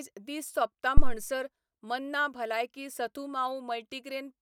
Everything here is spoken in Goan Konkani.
दीस सोंपता म्हणसर मन्ना भलायकी सथु मावू मल्टीग्रेन